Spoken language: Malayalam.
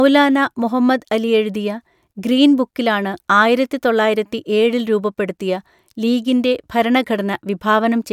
മൗലാന മുഹമ്മദ് അലി എഴുതിയ 'ഗ്രീൻ ബുക്കി'ലാണ് ആയിരത്തി തൊള്ളായിരത്തി ഏഴിൽ രൂപപ്പെടുത്തിയ ലീഗിന്‍റെ ഭരണഘടന വിഭാവനം